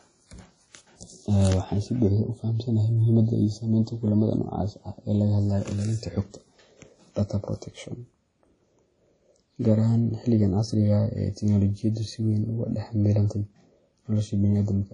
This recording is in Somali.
waxaan si buuxda u fahamsanahay muhiimadda iyo saameynta kulamada noocaas ah ee looga hadlayo ilaalinta xogta data protection ,gaar ahaan xilligan casriga ah ee tiknoolajiyadu si weyn ugu dhex milantay nolosha bini’aadamka.